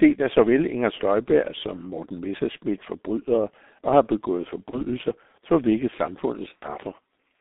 set er såvel Inger Støjberg som Morten Messerschmidt forbrydere og har begået forbrydelser, for hvilket samfundet straffer.